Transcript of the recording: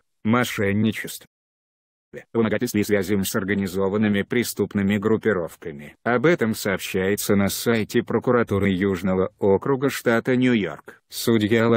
мошенничестве, вымогательстве и связям с организованными преступными группировками. Об этом сообщается на сайте прокуратуры Южного округа штата Нью-Йорк. Судья